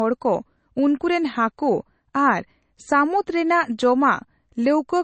ᱦᱚᱲ ᱠᱚ ᱩᱱᱠᱩᱨᱮᱱ ᱦᱟᱹᱠᱩ ᱟᱨ ᱥᱟᱹᱢᱩᱫ ᱨᱮᱱᱟᱜ ᱡᱚᱢᱟᱜ ᱞᱳᱶᱠᱟᱹ